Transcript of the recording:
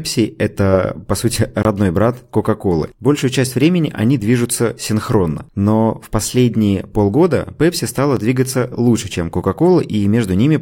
Pepsi – это, по сути, родной брат Coca-Cola. Большую часть времени они движутся синхронно. Но в последние полгода Pepsi стала двигаться лучше, чем Coca-Cola, и между ними